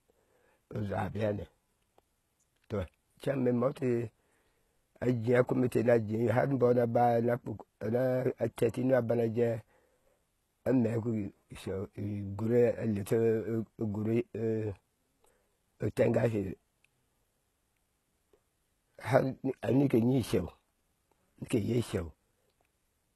zabe hane tɔceŋ me mote ajea kome ete na jei har inbɔne aba na kpi anateti ana bana jee ameeku isheu ugure a a leta ogure itengashe har nke yi isheu te yi isheu